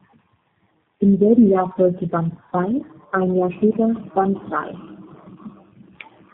Im selben Jahr folgte Band zwei, ein Jahr später Band drei.